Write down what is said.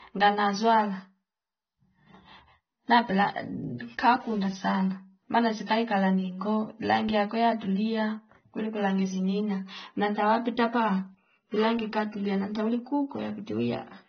ndana zwala napela nkakunda sana maana zikala nyengo langi yako yatulia kuliko langi zinyina nantawapita paa ilangi katulia na ntauli kukwe yakuti wiya